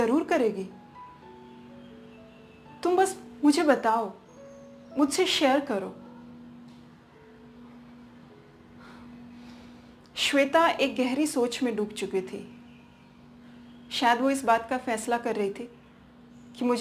ज़रूर करेगी तुम बस मुझे बताओ मुझसे शेयर करो श्वेता एक गहरी सोच में डूब चुकी थी शायद वो इस बात का फैसला कर रही थी कि मुझे